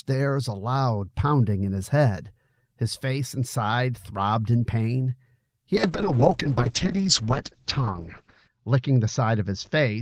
downstairs, a loud pounding in his head. His face and side throbbed in pain. He had been awoken by Teddy's wet tongue, licking the side of his face,